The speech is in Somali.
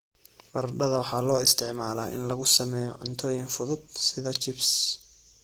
Baradhada waxaa loo isticmaalaa in lagu sameeyo cuntooyin fudud sida chips.